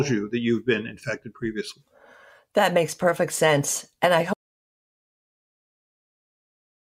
you that you've been infected previously. That makes perfect sense, and I hope